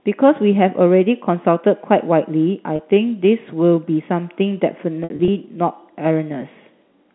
because we have already consulted quite widely I think this will be something definitely not